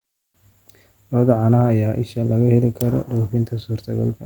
Lo'da caanaha ayaa ah isha laga heli karo dhoofinta suurtagalka ah.